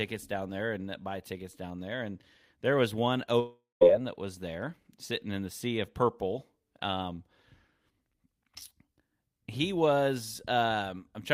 tickets down there and that buy tickets down there. And there was one OU fan that was there sitting in the sea of purple. Um, he was um, i'm trying